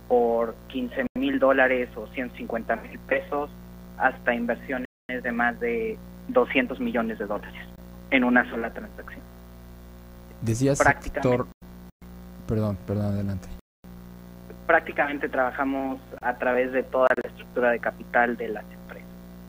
por 15 mil dólares o 150 mil pesos hasta inversiones de más de 200 millones de dólares en una sola transacción. Decías, sector...? perdón, perdón, adelante. Prácticamente trabajamos a través de toda la estructura de capital de la